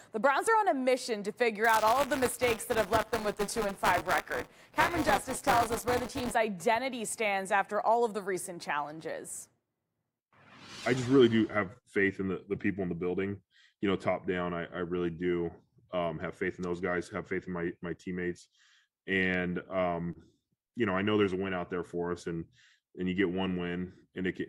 the Browns are on a mission to figure out all of the mistakes that have left them with the 2 and 5 record. Cameron Justice tells us where the team's identity stands after all of the recent challenges. I just really do have faith in the, the people in the building. You know, top down, I, I really do um, have faith in those guys, have faith in my, my teammates. And, um, you know, I know there's a win out there for us. And, and you get one win and it can,